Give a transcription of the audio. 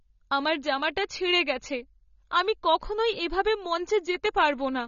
আমার জামাটা ছিঁড়ে গেছে। আমি কখনই এভাবে মঞ্চে যেতে পারব না।